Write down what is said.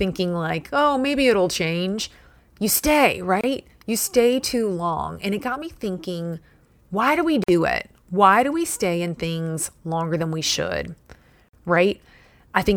thinking like, "Oh, maybe it'll change." You stay, right? You stay too long. And it got me thinking, why do we do it? Why do we stay in things longer than we should? Right? I think